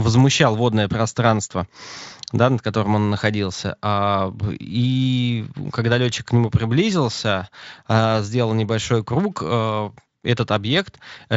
возмущал водное пространство, да, над которым он находился. А, и когда летчик к нему приблизился, а, сделал небольшой круг, а, этот объект